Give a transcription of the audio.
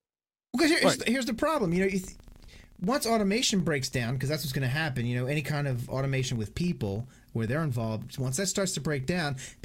Because here's, right. here's the problem. You know, you th- once automation breaks down, because that's what's going to happen, you know, any kind of automation with people where they're involved, once that starts to break down,